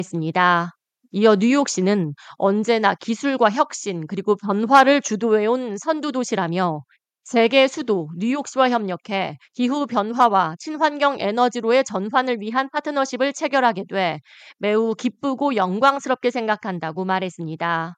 말했습니다. 이어 뉴욕시는 언제나 기술과 혁신 그리고 변화를 주도해온 선두 도시라며 세계 수도 뉴욕시와 협력해 기후 변화와 친환경 에너지로의 전환을 위한 파트너십을 체결하게 돼 매우 기쁘고 영광스럽게 생각한다고 말했습니다.